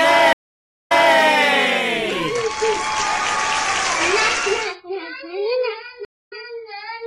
耶！